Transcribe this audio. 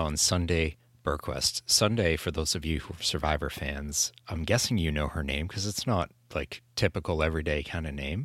on Sunday Burquest. Sunday, for those of you who are Survivor fans, I'm guessing you know her name because it's not like typical everyday kind of name.